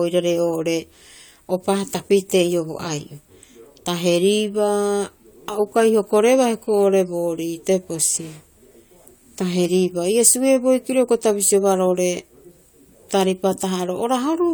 oirare oo'ore, o paata pitee ii'oo bo ai'o. Ta heribaa, a ukai hokorebaa hioko'i oo'ore boorii teposi. Ta heribaa, ai asu'ee boikiro hioko'i. Hioko'i ta bisiobaa roo'ore taarei paata- haa'aaro, o rahoruu